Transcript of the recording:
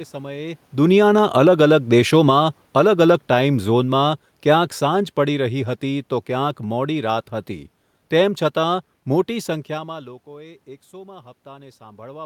સમયે દુનિયાના અલગ અલગ દેશોમાં, અલગ અલગ ટાઇમ ઝૉનમાં ક્યાંક સાંજ પડી રહી હતી તો ક્યાંક મોડી રાત હતી, તેમ છતાં, મોટી સંખ્યામાં લોકોએ એકસોમા હપ્તાને સાંભળવા માટે